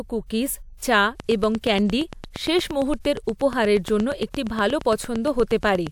Cookies, চা এবং candy শেষ মুহূর্তের উপহারের জন্য একটি ভাল পছন্দ হতে পারে।